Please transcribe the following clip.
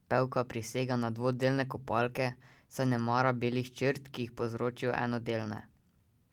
Pevka prisega na dvodelne kopalke, saj ne mara belih črt, ki jih povzročijo enodelne.